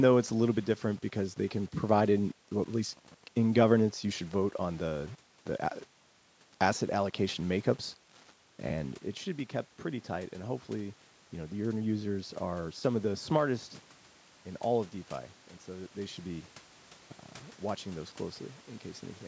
though, it's a little bit different because they can provide in well, at least in governance, you should vote on the the a- asset allocation makeups, and it should be kept pretty tight. And hopefully, you know, the Yearn users are some of the smartest in all of DeFi, and so they should be uh, watching those closely in case anything